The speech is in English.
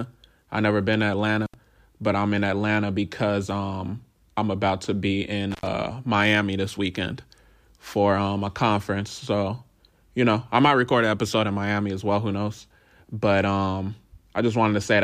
I never been to Atlanta, but I'm in Atlanta because um I'm about to be in uh Miami this weekend for um, a conference. So, you know, I might record an episode in Miami as well. Who knows? But um, I just wanted to say